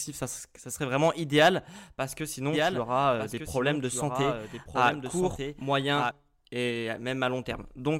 ça, serait vraiment idéal, parce que sinon tu auras euh, des problèmes de santé à court, moyen et même à long terme. Donc